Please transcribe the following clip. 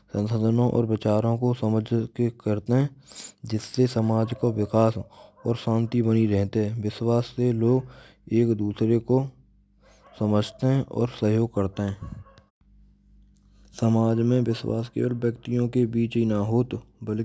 sansadhanon aur vicharon ko samajh ke karte hain jisse samaj ko vikas aur shanti bani rahat hain. Vishwas se log ek dusre ko samjhte hain aur sahyog karte hai. Samaj mein vishwas ki aur vyaktiyon ke bich hi na hot balki